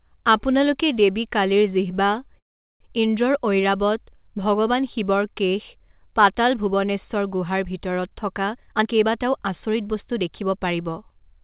আপোনালোকে দেৱী কালীৰ জিহ্বা, ইন্দ্ৰৰ ঐৰাবত, ভগবান শিৱৰ কেশ, পাতাল ভুৱনেশ্বৰ গুহাৰ ভিতৰত থকা আন কেইবাটাও আচৰিত বস্তু দেখিব পাৰিব।